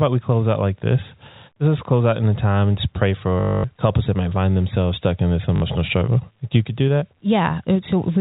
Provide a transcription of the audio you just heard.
about we close out like this? Let's just close out in the time and just pray for couples that might find themselves stuck in this emotional struggle. Think you could do that? Yeah. Uh, so if we